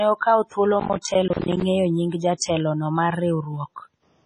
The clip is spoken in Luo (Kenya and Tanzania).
ne okawa thuolo motelo ne ng'eyo nying jatelo no mar riwruok